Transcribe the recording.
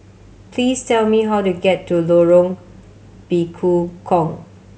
please tell me how to get to Lorong Bekukong